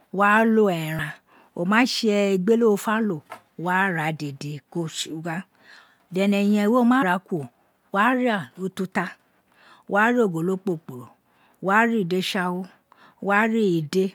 wò wá lo ẹran o ma tse egbele wo fa lo wó wà ra dede ko tsi wa then eyàn we wo ma ra kuru, wo wa ra ututa, wo wa ra ogelo kporokporo, wó wá rá ide tsoighoro wó wá rá idu